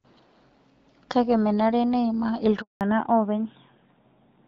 Kake menare neimaa iltung'ana oopeny.